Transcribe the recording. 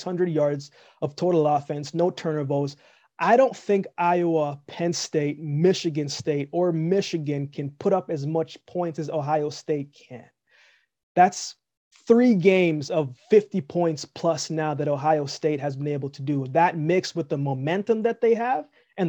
600 yards of total offense, no turnovers. I don't think Iowa, Penn State, Michigan State, or Michigan can put up as much points as Ohio State can. That's three games of 50 points plus now that Ohio State has been able to do. That mixed with the momentum that they have and